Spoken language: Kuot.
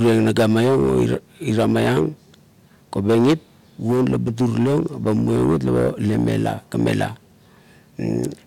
duriong naga maiong o ira maiang kobengip, mulong la ba duriliong ba muliong it nemela ga mela